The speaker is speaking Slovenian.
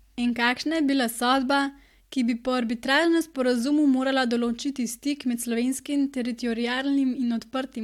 In kakšna je bila sodba, ki bi po arbitražnem sporazumu morala določiti stik med slovenskim teritorialnim in odprtim